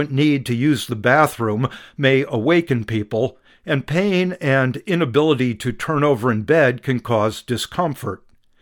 need to use the bathroom may awaken people, and pain and inability to turn over in bed can cause discomfort.